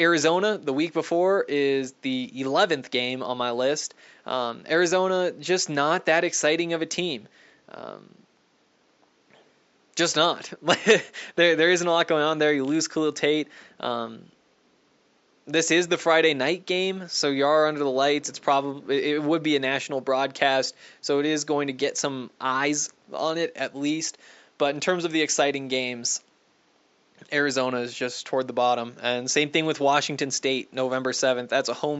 Arizona, the week before is the 11th game on my list. Um, Arizona, just not that exciting of a team. Um, just not. there, there isn't a lot going on there. You lose Khalil Tate. Um, this is the Friday night game, so you are under the lights. It's probably it would be a national broadcast, so it is going to get some eyes on it at least. But in terms of the exciting games, Arizona is just toward the bottom. And same thing with Washington State, November 7th. That's a home